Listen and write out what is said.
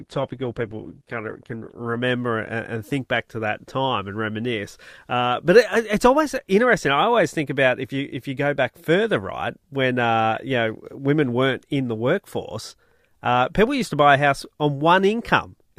topical. People kind of can remember and, and, think back to that time and reminisce. Uh, but it, it's always interesting. I always think about if you if you go back further, right? When uh, you know women weren't in the workforce, uh, people used to buy a house on one income.